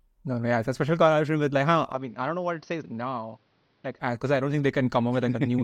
No, no, yeah, it's a special collaboration with like, huh? I mean, I don't know what it says now, like, because I don't think they can come up with like a new